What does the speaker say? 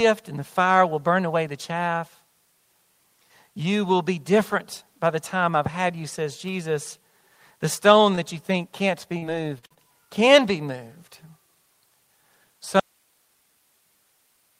shift and the fire will burn away the chaff. You will be different by the time I've had you, says Jesus. The stone that you think can't be moved can be moved. Some